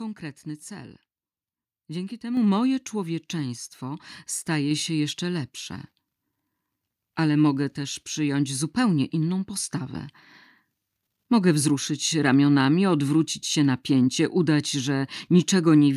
konkretny cel. Dzięki temu moje człowieczeństwo staje się jeszcze lepsze ale mogę też przyjąć zupełnie inną postawę. Mogę wzruszyć ramionami, odwrócić się na pięcie, udać, że niczego nie